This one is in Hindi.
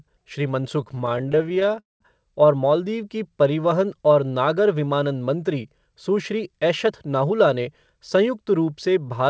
श्री मनसुख मांडविया और मालदीव की परिवहन और नागर विमानन मंत्री, सुश्री ऐशथ नाहुला ने संयुक्त रूप से